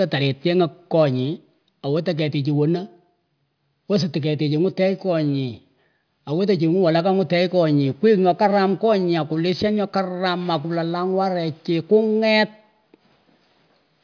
tarit chengah konyih awetah kehtichih wonah wasituh ketichih nguh tek konyih awetan chenguh walaka nguh tek konyih kwiyh nyokaram akulishan nyokaram akulalang warechik kunget